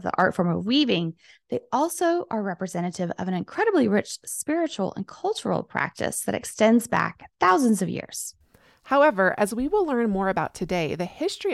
the art form of weaving, they also are representative of an incredibly rich spiritual and cultural practice that extends back thousands of years. However, as we will learn more about today, the history